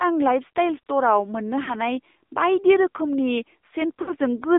आं लाइफस्टाइल स्टरआव मोन्नो हानाय बायदि रोखोमनि सेन्टफोरजों